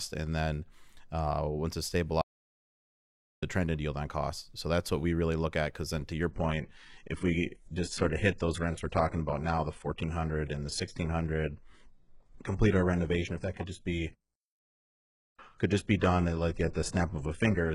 and then uh, once it's stabilized, the trended yield on cost. So that's what we really look at. Because then, to your point, if we just sort of hit those rents we're talking about now, the fourteen hundred and the sixteen hundred, complete our renovation, if that could just be could just be done at uh, like at the snap of a fingers,